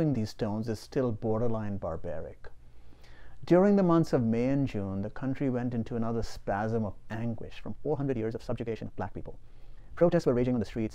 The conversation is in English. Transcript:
these stones is still borderline barbaric. During the months of May and June, the country went into another spasm of anguish from 400 years of subjugation of black people. Protests were raging on the streets,